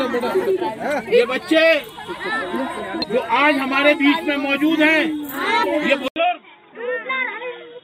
ये बच्चे जो आज हमारे बीच में मौजूद हैं ये बुजुर्ग